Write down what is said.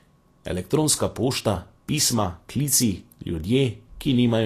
Elektronska pošta, pisma, klici, ljudje, ki nimajo